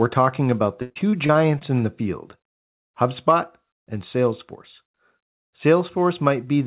talking about the two giants in the field HubSpot and Salesforce. Salesforce might be